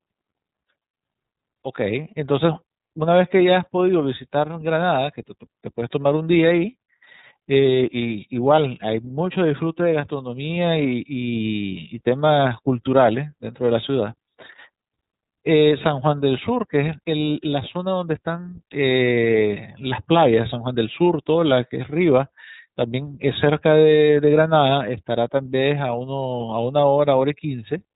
Ok, entonces, una vez que ya has podido visitar Granada, que te, to- te puedes tomar un día ahí, eh, y igual hay mucho disfrute de gastronomía y, y- y temas culturales dentro de la ciudad. Eh, San Juan del Sur, que es el- la zona donde están eh, las playas, San Juan del Sur, toda la que es Rivas, también es cerca de, de Granada, estará también a, uno, a una hora, hora y quince